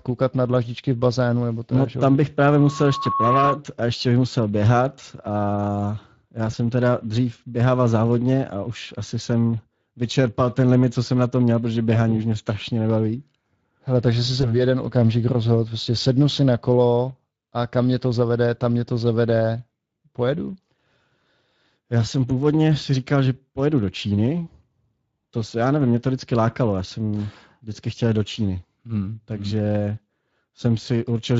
koukat na dlaždičky v bazénu. Nebo to, no, že? tam bych právě musel ještě plavat a ještě bych musel běhat a já jsem teda dřív běhával závodně a už asi jsem vyčerpal ten limit, co jsem na to měl, protože běhání už mě strašně nebaví. Hele, takže jsi se jeden okamžik rozhodl, prostě sednu si na kolo a kam mě to zavede, tam mě to zavede, pojedu? Já jsem původně si říkal, že pojedu do Číny. To se, já nevím, mě to vždycky lákalo, já jsem vždycky chtěl do Číny. Hmm. Takže hmm. jsem si určil,